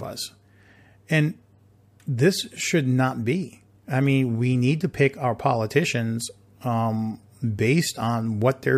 us. And this should not be. I mean, we need to pick our politicians um, based on what they're